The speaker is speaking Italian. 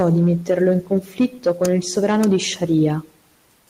di metterlo in conflitto con il sovrano di Sharja.